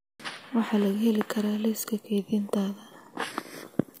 waxa laga heli karo liiska kaydintaada